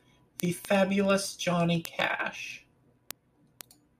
"The Fabulous Johnny Cash".